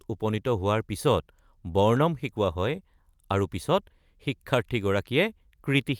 উপনীত হোৱাৰ পিছত বৰ্ণম শিকোৱা হয় আৰু পিছত, শিক্ষাৰ্থীগৰাকীয়ে কৃতি